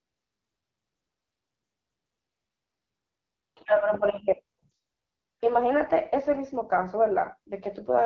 Pero, por ejemplo, Imagínate ese mismo caso, ¿verdad? De que tú puedas